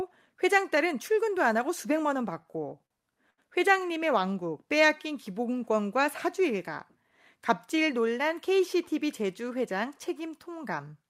회장 딸은 출근도 안 하고 수백만 원 받고 회장님의 왕국, 빼앗긴 기본권과 사주일가, 갑질 논란 KCTV 제주 회장 책임 통감.